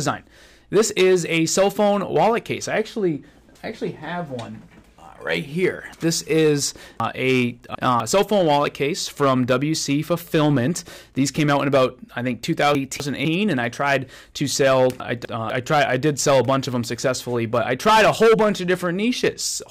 design. This is a cell phone wallet case. I actually, I actually have one uh, right here. This is uh, a, a, cell phone wallet case from WC Fulfillment. These came out in about I think 2018, and I tried to sell. Uh, I, I tried. I did sell a bunch of them successfully, but I tried a whole bunch of different niches, a